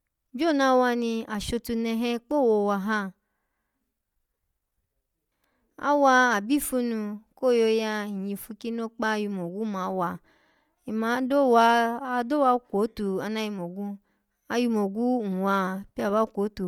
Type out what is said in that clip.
byoni awa ni ashotunehe kpowowa ha awa abifunu koyaya nyyifu kinokpa ayumogwu ma wa, nmo ado wa, ado wa kwotu ana yumogwu, ayumogwu nwwa, pi aba kwotu